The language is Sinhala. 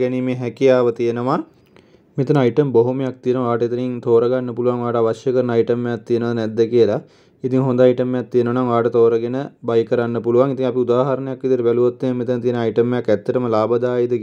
ගැනීමේ හැකියාව තියෙනවා. මෙතන අයිටම් බොහොමයක් තියෙනවා ඔයාලට එතනින් තෝරගන්න පුළුවන් ඔයාලට අවශ්‍ය කරන අයිටම් එකක් තියෙනවද නැද්ද කියලා. ඉතින් හොඳ අයිටම් එකක් තියෙනවා නම් ඔයාලට තෝරගෙන බයි කරන්න පුළුවන්. ඉතින් අපි උදාහරණයක් විදිහට බැලුවොත් එහෙනම් මෙතන තියෙන අයිටම් එකක් ඇත්තටම ලාභදායීද